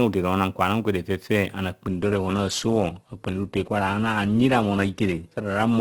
hothere aona gwanang kwe refefe. Nyindo ramon a- thethere ja ara rahumo